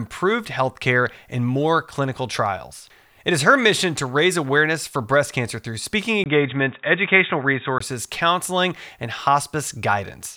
improved healthcare and more clinical trials. It is her mission to raise awareness for breast cancer through speaking engagements, educational resources, counseling, and hospice guidance.